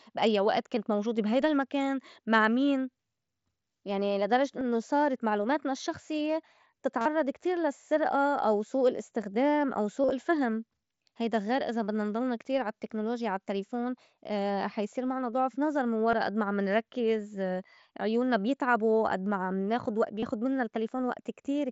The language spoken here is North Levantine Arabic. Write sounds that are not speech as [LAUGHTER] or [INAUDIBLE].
بأي وقت كنت موجود بهيدا المكان، مع مين. يعني لا درجة إنّو صارت معلوماتنا الشخصيّة بتتعرّض كتير للسّرقة أو سوء الاستخدام أو سوء الفهم، هيدا غير إذا بدنا نضلنا كتير عال تكنولوجيا عال تليفون [HESITATION] حا يصير معنا ضُعف نظر من ورا أد ما عم نركّز عيونّا بيتعبو أد ما عم ناخُد وئ- بياخُد منّا التلفون وقت كتير-